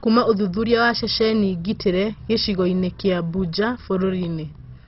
kuuma ũthuthuria wa ceceni ngĩtĩre gĩcigoinĩ kĩa Mbunja bũrũri-inĩ.